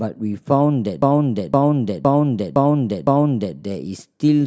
but we found that there is still